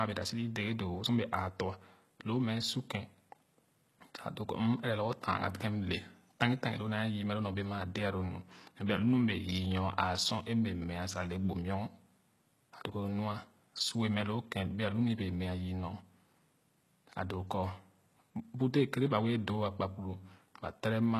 wɛɛ daso zii dèghe doo wo sor m bee āā tɔ̄ loo mɛ a su kèn sa doo kɔ m ɛrɛ lorgor tanaga kèn mce tagi tagi loo nee yii mɛ loo nyobee maa dee lo nu bee a lu nu m bēē yii nyo sor e mbee meah sa le bu gbo mu’ɔgɔn lo nua sua mɛ loo kèn bee alo nu ēbee meah nyo a doo kɔ bu dɛɛ kere ba bee doo akpakpuru ba tere